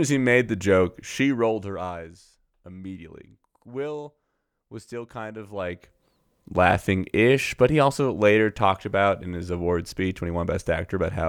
as he made the joke, she rolled her eyes immediately Will was still kind of like laughing ish, but he also later talked about in his award speech when he won Best Actor about how